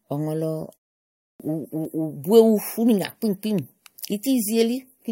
ɔ̀ŋɔ lɔ ùùù bu éwu uni nyà kpíìmkpíìm ití ìí zi elí. kínì